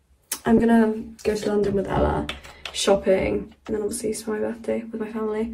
I'm gonna go to London with Ella, shopping, and then obviously spend my birthday with my family.